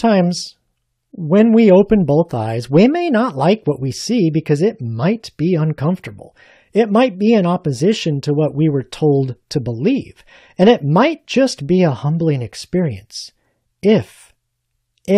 sometimes when we open both eyes, we may not like what we see because it might be uncomfortable. It might be in opposition to what we were told to believe, and it might just be a humbling experience if,